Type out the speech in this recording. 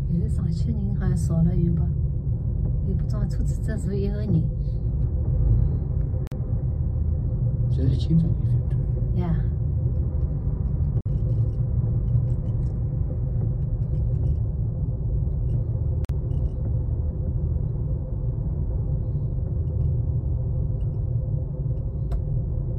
吃人好像少了，有不？有不？装车子只坐一个人。这是青壮人。呀。